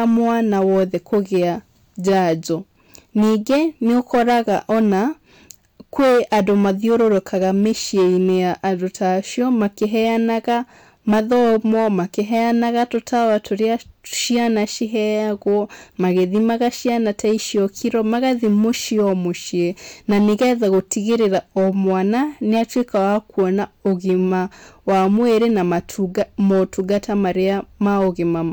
mwana wothe kũgĩa njanjo. NIngĩ nĩũkoraga ona kwĩ andũ mathiurũrũkaga mĩciĩ-inĩ ya andũ ta acio makĩheanaga mathomo, makĩheanaga tũtawa tũrĩa ciana ciheagwo, magĩthimaga ciana ta icio kiro, magathiĩ mũciĩ o mũciĩ na nĩ getha gũtigĩrĩra o mwana nĩ atuĩka wa kuona ũgima wa mwĩrĩ na motungata marĩa ma ũgima.